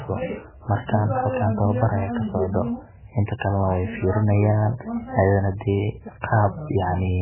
marka halkan tababr aya kasocdo inta kale na way firinayan ayadana dee qaab yacni